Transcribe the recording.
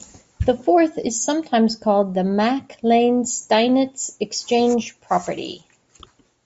The fourth is sometimes called the Mac Lane-Steinitz exchange property.